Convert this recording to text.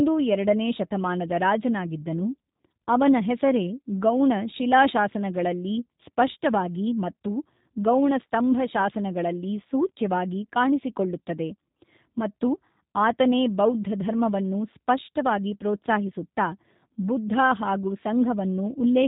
ಒಂದು-ಎರಡನೇ ಶತಮಾನದ ರಾಜನಾಗಿದ್ದನು, ಅವನ ಹೆಸರೇ ಗೌಣ ಶಿಲಾಶಾಸನಗಳಲ್ಲಿ ಸ್ಪಷ್ಟವಾಗಿ ಮತ್ತು ಗೌಣ ಸ್ತಂಭಶಾಸನಗಳಲ್ಲಿ ಸೂಚ್ಯವಾಗಿ ಕಾಣಿಸಿಕೊಳ್ಳುತ್ತದೆ, ಮತ್ತು ಆತನೇ ಬೌದ್ಧಧರ್ಮವನ್ನು ಸ್ಪಷ್ಟವಾಗಿ ಪ್ರೋತ್ಸಾಹಿಸುತ್ತಾ, ಬುದ್ಧ ಹಾಗೂ ಸಂಘವನ್ನು